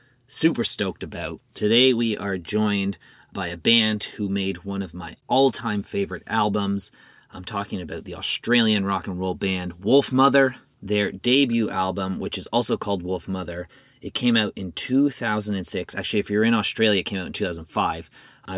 super stoked about. Today, we are joined by a band who made one of my all time favorite albums. I'm talking about the Australian rock and roll band Wolfmother. Their debut album, which is also called Wolfmother, it came out in 2006. Actually, if you're in Australia, it came out in 2005. I